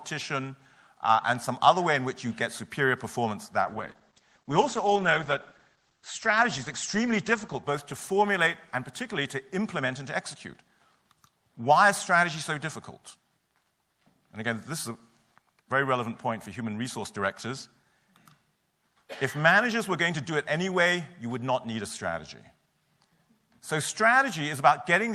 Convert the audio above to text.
competition uh, and some other way in which you get superior performance that way. We also all know that strategy is extremely difficult both to formulate and particularly to implement and to execute. Why is strategy so difficult? And again, this is a very relevant point for human resource directors. If managers were going to do it anyway, you would not need a strategy. So, strategy is about getting